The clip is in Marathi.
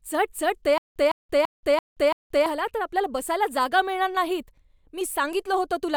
चटचट तयार झाला तर आपल्याला बसायला जागा मिळणार नाहीत, मी सांगितलं होतं तुला.